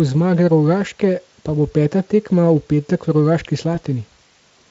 zmage Rogaške pa bo peta tekma v petek v Rogaški Slatini.